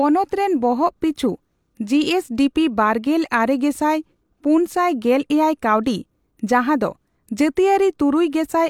ᱯᱚᱱᱚᱛᱨᱮᱱ ᱵᱚᱦᱚᱜᱯᱤᱪᱷᱩ ᱡᱤᱹᱮᱥᱹᱰᱤᱹᱯᱤᱹ ᱵᱟᱨᱜᱮᱞ ᱟᱨᱮ ᱜᱮᱥᱟᱭ ᱯᱩᱱᱥᱟᱭ ᱜᱮᱞ ᱮᱭᱟᱭ ᱠᱟᱣᱰᱤ , ᱡᱟᱦᱟᱫᱚ ᱡᱟᱹᱛᱤᱭᱟᱹᱨᱤ ᱛᱩᱨᱩᱭ ᱜᱮᱥᱟᱭ